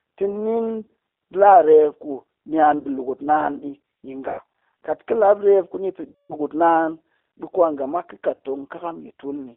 tɨ ning larep ku ni a lukut naan ɗi yi nga kat kɨ lap rep ku lukut naan ɓe kwa nga ma kɨ kat tong kɨkam yi tul ni,